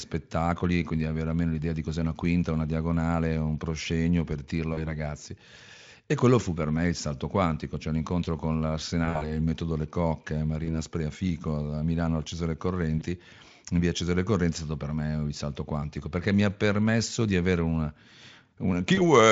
spettacoli, quindi avere almeno l'idea di cos'è una quinta, una diagonale, un proscenio per tirlo ragazzi. E quello fu per me il salto quantico, cioè l'incontro con l'Arsenale, il metodo Le Cocche, Marina Spreafico, da Milano al Cesare Correnti, in via Cesare Correnti è stato per me il salto quantico, perché mi ha permesso di avere una, una keyword,